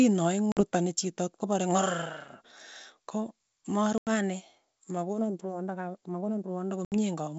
noe ng'orotani chito kopare ng'orrr, ko marue ane, makonan rwondo kap makonan rwondo komie ng'amu